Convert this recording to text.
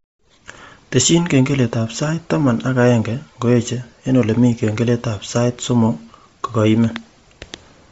Tesyi kengeletab sait taman ak agenge ngoeche eng olemiten kengeletab sait somok kogaimen